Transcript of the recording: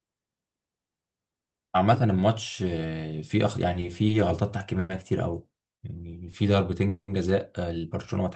عامة الماتش آه، فيه أخ... يعني فيه غلطات تحكيمية كتير أوي يعني في ضربتين جزاء آه، لبرشلونة ما